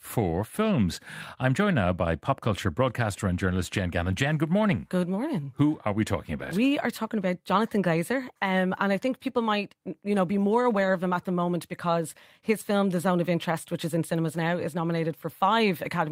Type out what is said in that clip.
four films. I'm joined now by pop culture broadcaster and journalist Jen Gannon. Jen, good morning. Good morning. Who are we talking about? We are talking about Jonathan Glazer, um, and I think people might, you know, be more aware of him at the moment because his film *The Zone of Interest*, which is in cinemas now, is nominated for five Academy